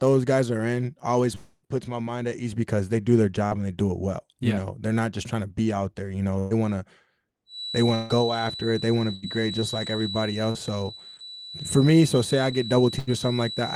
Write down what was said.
those guys are in always puts my mind at ease because they do their job and they do it well. Yeah. You know, they're not just trying to be out there. You know, they want to they want go after it. They want to be great just like everybody else. So for me, so say I get double teamed or something like that, I have no